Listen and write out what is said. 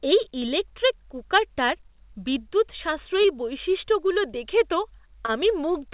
এই ইলেক্ট্রিক কুকারটার বিদ্যুৎ সাশ্রয়ী বৈশিষ্ট্যগুলো দেখে তো আমি মুগ্ধ!